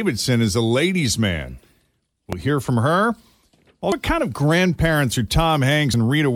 Davidson is a ladies' man. We'll hear from her. Also, what kind of grandparents are Tom Hanks and Rita